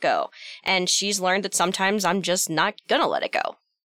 go. And she's learned that sometimes I'm just not gonna let it go.